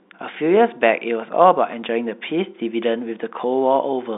a few years back it was all about enjoying the peace dividend with the Cold War over